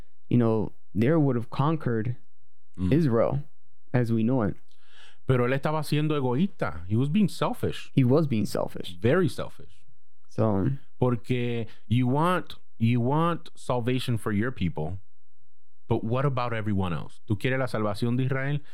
you know, there would have conquered mm. Israel as we know it. Pero él estaba siendo egoísta. He was being selfish. He was being selfish. Very selfish. So, porque you want you want salvation for your people but what about everyone else? Tú quieres la salvación de Israel,